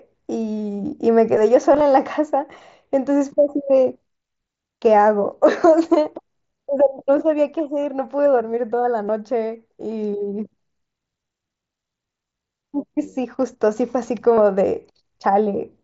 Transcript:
y, y me quedé yo sola en la casa. Entonces fue así de, ¿qué hago? O sea, o sea, no sabía qué hacer, no pude dormir toda la noche y Sí, justo, sí fue así como de chale.